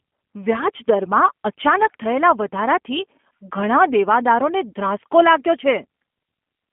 વ્યાજદરમાં અચાનક થયેલા વધારાથી ઘણા દેવાદારોને ધ્રાસ્કો લાગ્યો છે.